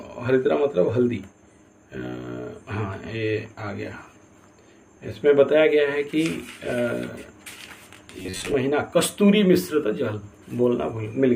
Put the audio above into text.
हरिद्रा मतलब हल्दी हाँ ये आ गया इसमें बताया गया है कि इस महीना कस्तूरी मिश्रित जल बोलना भूल मिल